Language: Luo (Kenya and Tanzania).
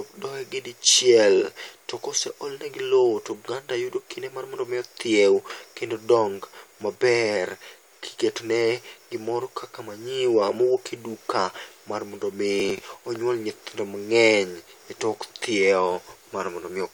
dogi dichiel to kose olnegi lowo to oganda yudo kinde mar mondo ithiewu kendo dong' maber kiketone gimoro kaka manyiwa mouk e duka mar mondo mi onyuol nyithindo mange'ny e tok thiewo mar mondo omi